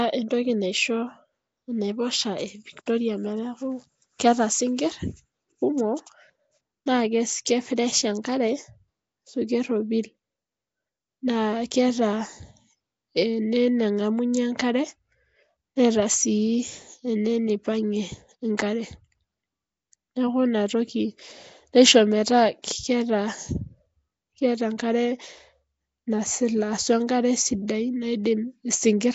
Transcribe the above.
entoki naisho enaiposha evictoria metaaku keata sinkir kumok naa kesidaisha enkare ashu keropili naa keata ene nengamunye enkare, neata sii ene neipangie enkare. Naaku inatoki naisho metaa keata, keeta enkare nasila ashu enkare sidai naidim sinkir